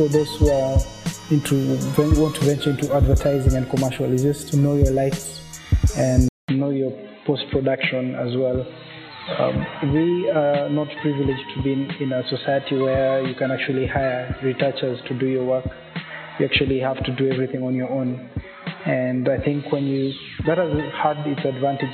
those who are into want to venture into advertising and commercial, is just to know your likes and know your post-production as well. Um, we are not privileged to be in, in, a society where you can actually hire retouchers to do your work. You actually have to do everything on your own. And I think when you, that has had its advantages